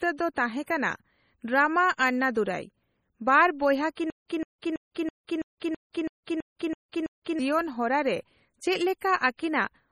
ᱫᱚ ᱛᱟᱦᱮᱸ ᱠᱟᱱᱟ ᱰᱨᱟᱢᱟ ᱟᱱᱱᱟᱫᱩᱨᱟᱭ, ᱵᱟᱨ ᱵᱚᱭᱦᱟ ᱠᱤᱱᱟᱜ ᱡᱤᱭᱚᱱ ᱦᱚᱨᱟ ᱨᱮ ᱪᱮᱫ ᱞᱮᱠᱟ ᱟᱹᱠᱤᱱᱟᱜ